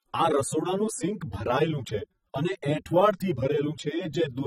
આ રસોડાનું સિંક ભરાયેલું છે અને એંઠવાડથી ભરેલું છે જે